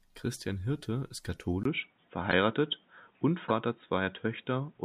Christian Hirte ist katholisch, verheiratet und Vater zweier Töchter